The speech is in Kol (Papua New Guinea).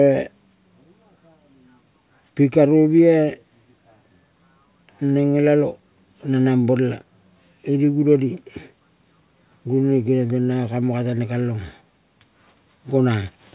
pi karovue neng ngelalo na nang bola ini gunoni. Gunoni keniong tong nanga kamangka tange kalonga gona